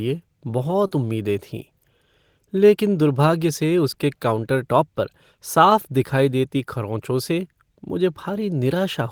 लिए बहुत उम्मीदें थीं, लेकिन दुर्भाग्य से उसके काउंटरटॉप पर साफ़ दिखाई देती खरोचों से मुझे भारी निराशा